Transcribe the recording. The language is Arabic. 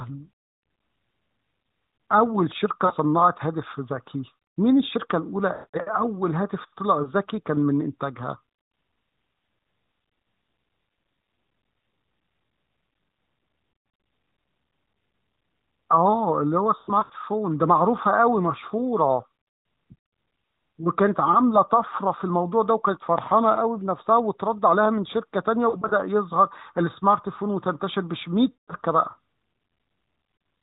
سهل اول شركه صنعت هاتف ذكي مين الشركه الاولى اول هاتف طلع ذكي كان من انتاجها اه اللي هو سمارت فون ده معروفة قوي مشهورة وكانت عاملة طفرة في الموضوع ده وكانت فرحانة قوي بنفسها وترد عليها من شركة تانية وبدأ يظهر السمارت فون وتنتشر بش 100 شركة بقى